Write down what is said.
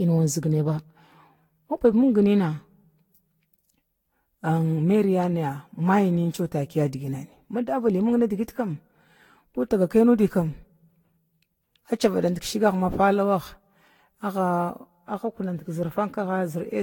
daguina mabamin nina, dalithrna digit kam maba mainini agga cavadant shigagha ma falawa agga kunout zor faukaga zər